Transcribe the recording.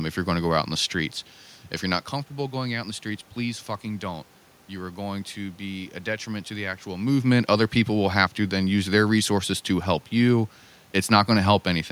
if you're going to go out in the streets. If you're not comfortable going out in the streets, please fucking don't. You are going to be a detriment to the actual movement. Other people will have to then use their resources to help you. It's not going to help anything.